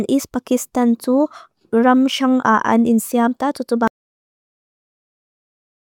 East Pakistan tu, ram sheng a, an insiam te, tetu